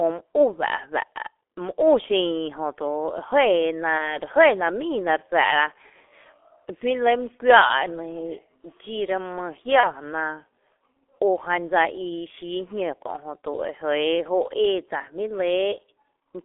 köö mý ú juⱥ’ juⱥ’ mý ú xiin jötu re jɇɇ na re jɇɇ na míina re juⱥ’ra jmý’ re lɇ my kuⱥⱥ’ dxíra my jiaaná o jan dsa i xíi jñe kö’ jötu e jɇɇ o ee dsa jmí lɇ mi